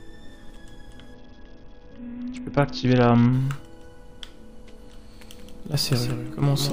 Je peux pas activer la... La serrure. Comment ça